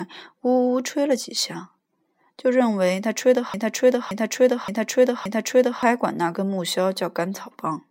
呜呜吹了几下，就认为他吹得好还管那根木箫叫甘草棒。